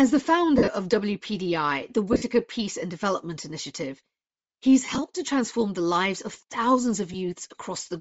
As the founder of WPDI, the Whitaker Peace and Development Initiative, he's helped to transform the lives of thousands of youths across the